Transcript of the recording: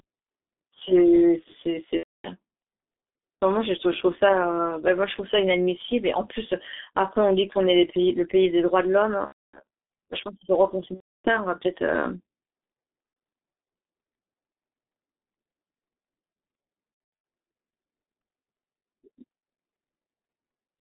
C'est, c'est, c'est Enfin, moi, je trouve, je trouve ça, euh, bah, moi, je trouve ça inadmissible. Et en plus, après, on dit qu'on est les pays, le pays des droits de l'homme. je pense qu'il faut reconsidérer ça. On va peut-être. euh,